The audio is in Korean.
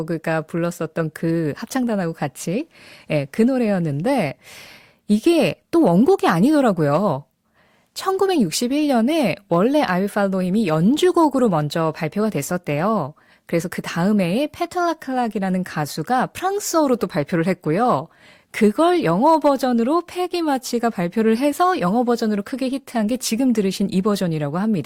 불렀었던 그 합창단하고 같이 예, 그 노래였는데 이게 또 원곡이 아니더라고요. 1961년에 원래 I Will Follow Him이 연주곡으로 먼저 발표가 됐었대요. 그래서 그 다음에 페틀라클락이라는 가수가 프랑스어로 또 발표를 했고요. 그걸 영어 버전으로 패기 마치가 발표를 해서 영어 버전으로 크게 히트한 게 지금 들으신 이 버전이라고 합니다.